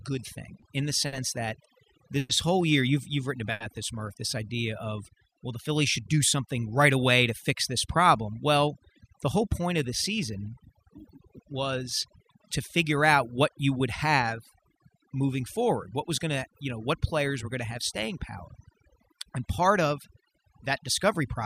good thing in the sense that this whole year you've you've written about this, Murph. This idea of well, the Phillies should do something right away to fix this problem. Well, the whole point of the season was to figure out what you would have moving forward, what was going to, you know, what players were going to have staying power. And part of that discovery